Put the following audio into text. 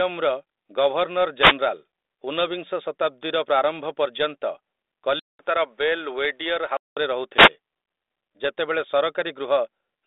ୱିଲିୟମ୍‌ର governor general ଉନବିଂଶ ଶତାବ୍ଦୀର ପ୍ରାରମ୍ଭ ପର୍ଯ୍ୟନ୍ତ କଲିକତାର ବେଲ୍ୱେଡିୟର୍ ହାଉସ୍‌ରେ ରହୁଥିଲେ, ଯେତେବେଳେ ସରକାରୀ ଗୃହ